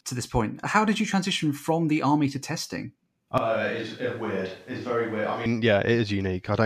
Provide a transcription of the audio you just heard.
to this point. How did you transition from the army to testing? Uh, it's, uh, weird. It's very weird. I mean, yeah, it is unique. I